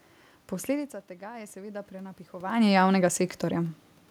Posledica tega je seveda prenapihovanje javnega sektorja.